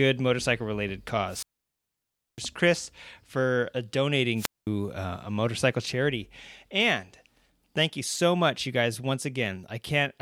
good motorcycle related cause. Chris, for uh, donating to uh, a motorcycle charity. And thank you so much, you guys, once again. I can't,